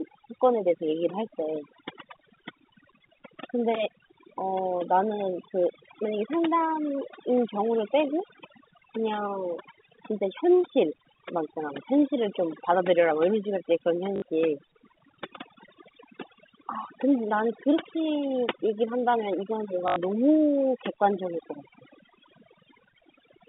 사건에 대해서 얘기를 할 때. 근데 어 나는 그 사- 만약에 상담인 경우를 빼고 그냥 진짜 현실 막 있잖아 뭐 현실을 좀 받아들여라 뭐 이런 식으로 때 그런 현실 아 근데 나는 그렇게 얘기를 한다면 이건 뭔가 너무 객관적일 것 같아